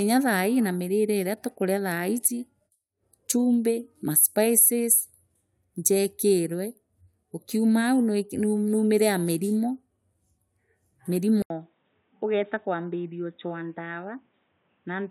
nya thaii na mirire aria tukuria thaiji chumbi maspias ijeekirwe ukiumau nwi na numire aa mirimo mirimo ugeetaa kwambiria ochwaa ndawa na